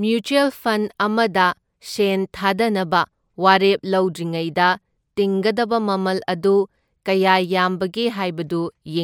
mutual fund ꯑꯃꯗ ꯁꯦꯟ ꯊꯥꯗꯅꯕ ꯋꯥꯔꯦꯞ ꯂꯧꯗ꯭ꯔꯤꯉꯩꯗ ꯇꯤꯡꯒꯗꯕ ꯃꯃꯜ ꯑꯗꯨ ꯀꯌꯥ ꯌꯥꯝꯕꯒꯦ ꯍꯥꯏꯕꯗꯨ